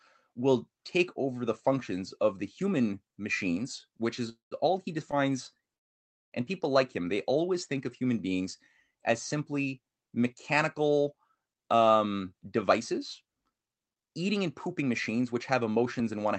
will take over the functions of the human machines, which is all he defines. And people like him, they always think of human beings as simply mechanical um, devices, eating and pooping machines, which have emotions and want to